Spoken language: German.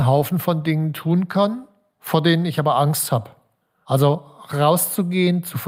Haufen von Dingen tun kann, vor denen ich aber Angst habe. Also rauszugehen, zu